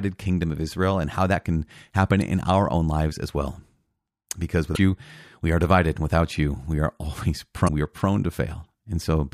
kingdom of Israel and how that can happen in our own lives as well. Because you, we are divided. Without you, we are always prone. We are prone to fail. And so be